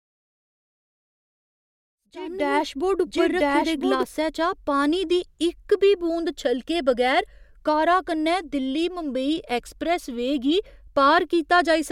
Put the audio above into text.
में सटन्न ही जे डैशबोर्ड उप्पर रक्खे दे ग्लासै चा पानी दी इक बी बूंद छलके बगैर कारा कन्नै दिल्ली मुंबई ऐक्सप्रैस्स वेऽ गी पार कीता जाई